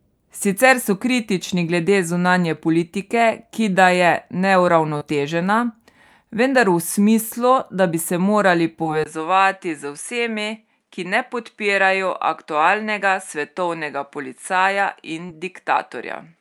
Sicer so kritični glede zunanje politike, ki da je neuravnotežena, vendar v smislu, da bi se morali povezovati z vsemi, ki ne podpirajo aktualnega svetovnega policaja in diktatorja.